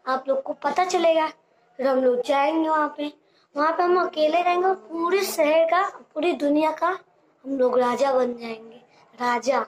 आप लोग को पता चलेगा फिर हम लोग जाएंगे वहाँ पे वहाँ पे हम अकेले रहेंगे और पूरे शहर का पूरी दुनिया का हम लोग राजा बन जाएंगे राजा